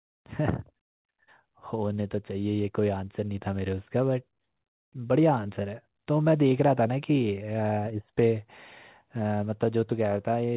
होने तो चाहिए ये कोई आंसर नहीं था मेरे उसका बट बढ़िया आंसर है तो मैं देख रहा था ना कि अ, इस पे अ, मतलब जो तू कह रहा था ये